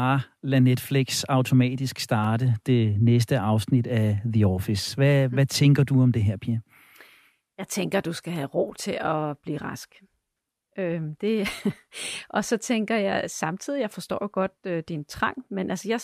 bare lade Netflix automatisk starte det næste afsnit af The Office? Hvad, mm. hvad tænker du om det her, Pia? Jeg tænker, du skal have råd til at blive rask. Øh, det, og så tænker jeg samtidig, jeg forstår godt øh, din trang, men altså jeg